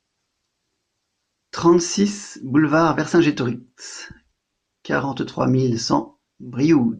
trente-six boulevard Vercingétorix, quarante-trois mille cent Brioude